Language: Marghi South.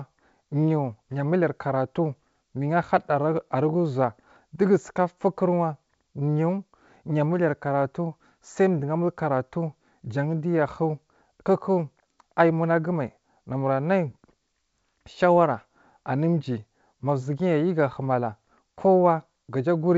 u ya muliya karatu mihur da aruga zowoa duga suka fukur way u a yamiliyari karatu dugu suka fur karwa yi ya muliya karatu sai du, wamiliya kaaratatu jan diya ahu kuku ayi munagu main a mur anai shawa anu jiyi ma zuguyi ayu gahu mala kowa gaja aguri